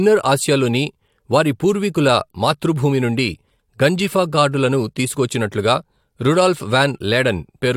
inner ఆసియాలోని వారి పూర్వీకుల మాతృభూమి నుండి గంజిఫా కార్డులను తీసుకొచ్చినట్లుగా రుడాల్ఫ్ వాన్ లేడెన్